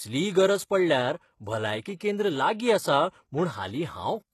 कसलीय गरज पडल्यार भलायकी केंद्र लागीं आसा म्हूण हालीं हांव